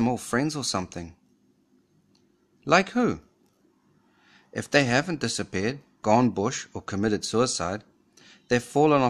old friends or something. Like who? If they haven't disappeared, gone bush, or committed suicide, they've fallen off